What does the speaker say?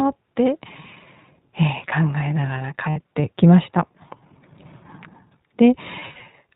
って、えー、考えながら帰ってきました。で